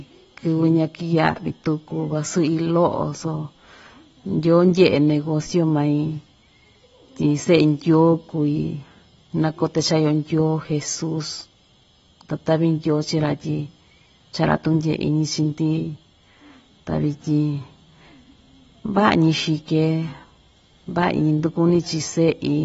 kɨvɨ ña‑kiyaꞌavi tuku vasu iin loꞌo so ndyoo ndyeꞌe negocio main tyi seꞌe ndyoo kui nakote cha iyo ndyoo jesus ta taꞌvi ndyoo chii‑ra tyi chaꞌa‑ra tuꞌun ndyee iñi chii‑ndi ta vityin vaꞌa‑ñi xike vaꞌa‑ñi ndukuni chii seꞌi.